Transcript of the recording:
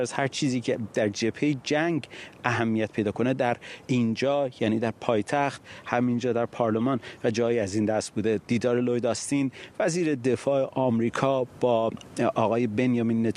از هر چیزی که در جبهه جنگ اهمیت پیدا کنه در اینجا یعنی در پایتخت همینجا در پارلمان و جایی از این دست بوده دیدار لوید آستین وزیر دفاع آمریکا با آقای بنیامین